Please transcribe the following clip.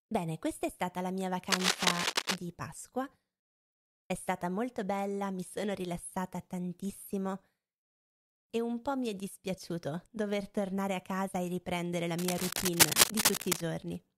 Bene, questa è stata la mia vacanza di Pasqua. È stata molto bella, mi sono rilassata tantissimo e un po' mi è dispiaciuto dover tornare a casa e riprendere la mia routine di tutti i giorni,